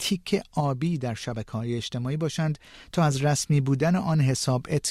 تیک آبی در شبکه های اجتماعی باشند تا از رسمی بودن آن حساب